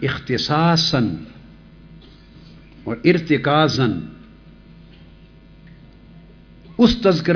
اختصاصاً اور ارتقاذن اس تذکرہ